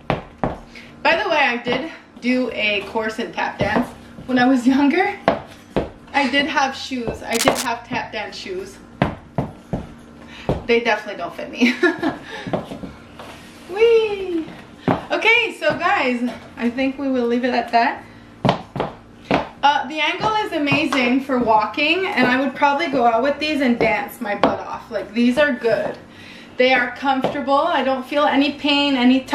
I did do a course in tap dance when I was younger. I did have shoes. I did have tap dance shoes. They definitely don't fit me. Whee! Okay, so guys, I think we will leave it at that. Uh, the angle is amazing for walking, and I would probably go out with these and dance my butt off. Like, these are good. They are comfortable. I don't feel any pain, any